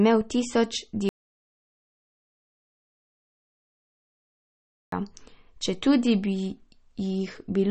imel tisoč četudi bi jih